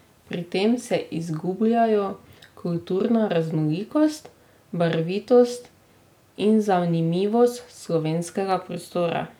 Pri tem se izgubljajo kulturna raznolikost, barvitost in zanimivost slovenskega prostora.